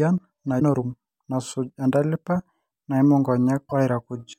naji norum nasuj entalipa naimu nkonyek lairakuj